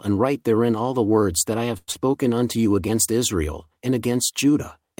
and write therein all the words that I have spoken unto you against Israel, and against Judah,